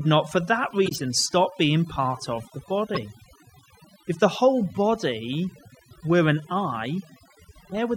not for that reason stop being part of the body. If the whole body were an eye, where would